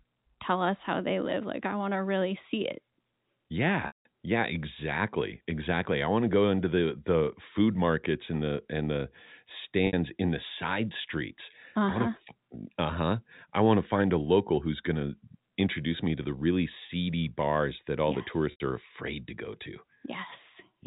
tell us how they live. Like, I want to really see it. Yeah. Yeah, exactly. Exactly. I want to go into the the food markets and the and the stands in the side streets. Uh-huh. Uh huh. I want to find a local who's going to introduce me to the really seedy bars that all yes. the tourists are afraid to go to. Yes.